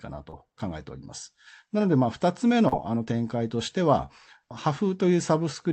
かなと考えております。なので、まあ、二つ目のあの展開としては、ハフというサブスク